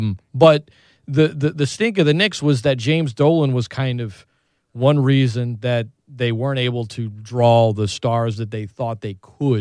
but the, the the stink of the Knicks was that James Dolan was kind of one reason that they weren't able to draw the stars that they thought they could.